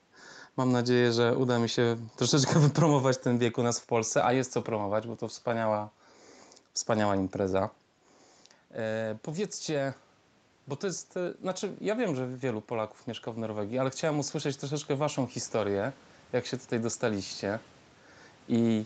Mam nadzieję, że uda mi się troszeczkę wypromować ten bieg u nas w Polsce, a jest co promować, bo to wspaniała, wspaniała impreza. E, powiedzcie, bo to jest, e, znaczy ja wiem, że wielu Polaków mieszka w Norwegii, ale chciałem usłyszeć troszeczkę waszą historię, jak się tutaj dostaliście. I